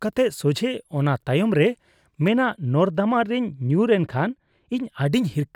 ᱠᱟᱛᱮᱜ ᱥᱚᱡᱷᱮ ᱚᱱᱟ ᱛᱟᱭᱚᱢ ᱨᱮ ᱢᱮᱱᱟᱜ ᱱᱚᱨᱫᱚᱢᱟ ᱨᱮᱧ ᱧᱩᱨ ᱮᱱᱠᱷᱟᱱ ᱤᱧ ᱟᱹᱰᱤᱧ ᱦᱤᱨᱠᱷᱟᱹ